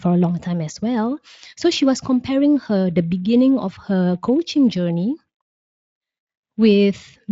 for a long time as well. So she was comparing her the beginning of her coaching journey with